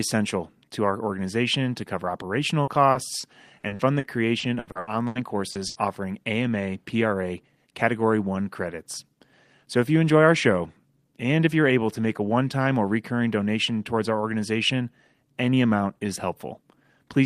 essential to our organization to cover operational costs and fund the creation of our online courses offering AMA PRA Category 1 credits. So if you enjoy our show, and if you're able to make a one time or recurring donation towards our organization, any amount is helpful. Please